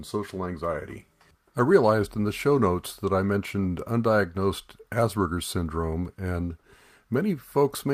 Social Anxiety. I realized in the show notes that I mentioned undiagnosed Asperger's syndrome, and many folks may